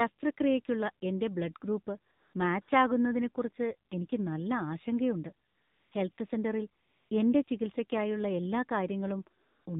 ശസ്‌ത്രക്രിയയ്‌ക്കുള്ള എന്‍റെ blood group match ആകുന്നതിനെക്കുറിച്ച് എനിക്ക് നല്ല ആശങ്കയുണ്ട് ഹെൽത്ത് സെന്ററിൽ എന്‍റെ ചികിത്സയ്‌ക്കായുള്ള എല്ലാ കാര്യങ്ങളും